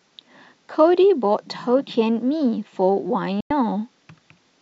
Codie bought Hokkien Mee for Waino